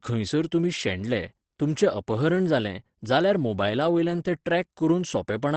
खंयसर तुमी शेणले, तुमचें अपहरण जालें जाल्यार मोबायला वेल्यान ते ट्रॅक करून सोंपपणान